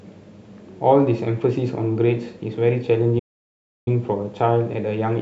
all this emphasis on grades is very challenging for a child at a young